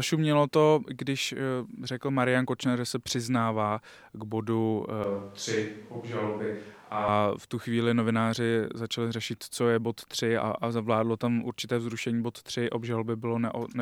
zašumělo to, když eh, řekl Marian Kočner, že se přiznává k bodu eh, tři obžaloby a v tu chvíli novináři začali řešit, co je bod 3 a, a zavládlo tam určité vzrušení. Bod 3 obžaloby bylo ne,